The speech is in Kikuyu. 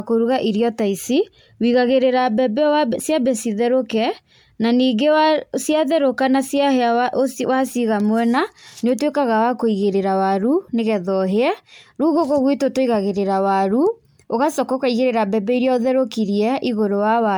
kũruga irio ta ici wigagĩrĩra mbebe wambe ciambe citherũke naningĩ wa ciatherũka na ciahĩa waciga mwena nĩũtwĩkaga wa kũigĩrĩra waru nĩgetha uhĩe rĩu gũkũ gwitũ tũigagĩrĩra waru ũgacoka ũkaigĩrĩra mbebe iria ũtherũkirie igũrũ wa